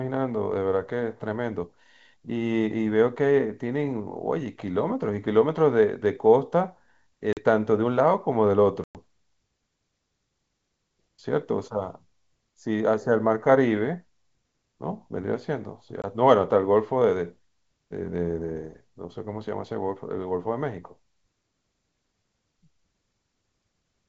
imaginando, de verdad que es tremendo. Y, y veo que tienen, oye, kilómetros y kilómetros de, de costa, eh, tanto de un lado como del otro, ¿cierto? O sea, si hacia el Mar Caribe, ¿no? Vendría siendo. o sea, no, bueno, hasta el Golfo de, de, de- de- de- no sé cómo se llama ese Golfo, el Golfo de México.